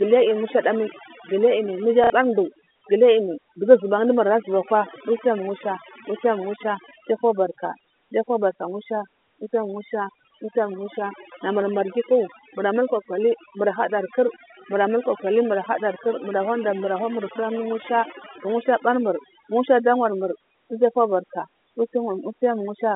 guli ayi mai ngasha da mai aili ayi mai ma iju abari mdu. Zubau dumur ara zuba akuwa usin ngusha iju afubar ka nyusha namur ngusha marghi ku mura amul kokali mura ahadar kur mura amul kokoli mana muri inda ngusha abari murk u ngusha awar mur iju afubarka usim ngusha